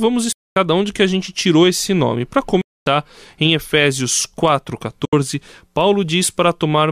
vamos explicar de onde que a gente tirou esse nome. Para começar, em Efésios 4,14, Paulo diz para tomarmos